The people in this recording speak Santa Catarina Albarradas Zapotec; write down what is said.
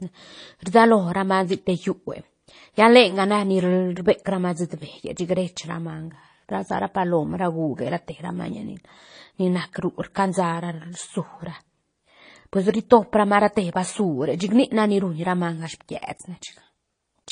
ne rsalo ra manga sic te llúe, lla lenga nac ni rbec ra manga sutbeïe chic rech ra manga sa ra palom ra guge ra te ra mañe ni- ni nac ru rcansa ra rsu ra, pues ritop ra manga rate basure chic nic ni ruñ ra manga pties ne chic,